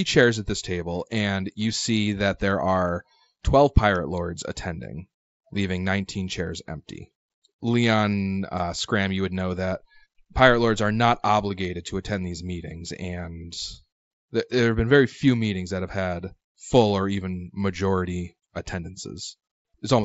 chairs at this table, and you see that there are 12 pirate lords attending, leaving 19 chairs empty. Leon uh, Scram, you would know that pirate lords are not obligated to attend these meetings, and th- there have been very few meetings that have had full or even majority attendances. It's almost